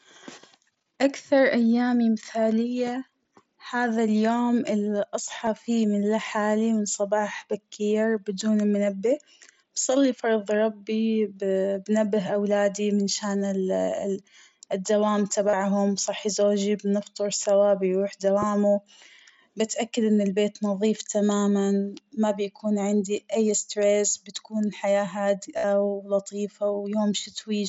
أكثر أيامى مثالية ، هذا اليوم ال أصحى فيه لحالى من صباح بكير بدون المنبه ، بصلى فرض ربى ، ب- بنبه أولادى علشان الدوام تبعهم بصحى زوجى بنفطر سوى ، بيروح دوامه ، بتأكد أن البيت نظيف تماماً ما بيكون عندى أى إستريس بتكون الحياة هادئة ولطيفة ويوم شتوى